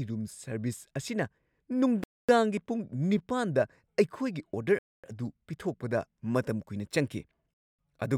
room service ꯑꯁꯤꯅ ꯅꯨꯡꯗꯥꯡꯒꯤ ꯄꯨꯡ ꯸ꯗ ꯑꯩꯈꯣꯏꯒꯤ ꯑꯣꯔꯗꯔ ꯑꯗꯨ ꯄꯤꯊꯣꯛꯄꯗ ꯃꯇꯝ ꯀꯨꯏꯅ ꯆꯪꯈꯤ, ꯑꯗꯨꯒ